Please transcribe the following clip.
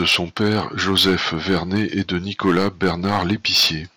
son père, Joseph Vernet, et de Nicolas-Bernard Lépicié.